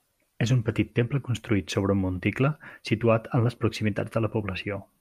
És un petit temple construït sobre un monticle situat en les proximitats de la població.